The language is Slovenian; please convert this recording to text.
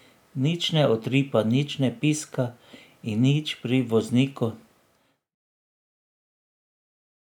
Nič ne utripa, nič ne piska in nič pri vozniku ne poskuša povzročiti